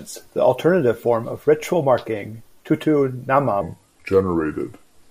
the alternative form of ritual marking 'Tottu Namam' generated.